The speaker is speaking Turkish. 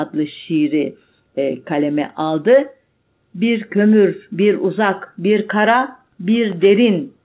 adlı şiiri e, kaleme aldı. Bir kömür, bir uzak, bir kara, bir derin